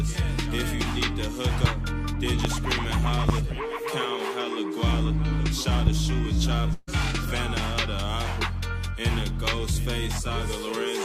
If you need the hookup, then just scream and holler. Count hella guala, shot a shoe with choppers. Fanta of the opera. In the ghost face saga, Lorenzo's